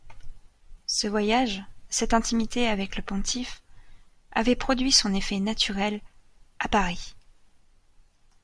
Ce voyage, cette intimité avec le pontife, avait produit son effet naturel à Paris.